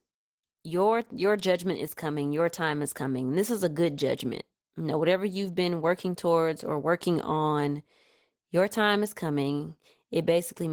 your your judgment is coming, your time is coming. And this is a good judgment. You know, whatever you've been working towards or working on, your time is coming. It basically